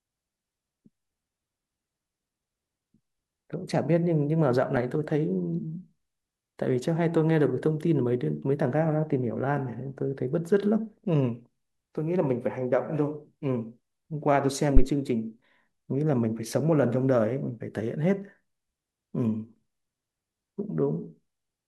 tôi cũng chả biết nhưng nhưng mà dạo này tôi thấy tại vì trước hay tôi nghe được cái thông tin là mấy đứa, mấy thằng khác nó đang tìm hiểu Lan này nên tôi thấy bứt rứt lắm ừ. tôi nghĩ là mình phải hành động thôi ừ. hôm qua tôi xem cái chương trình nghĩ là mình phải sống một lần trong đời ấy, mình phải thể hiện hết ừ. cũng đúng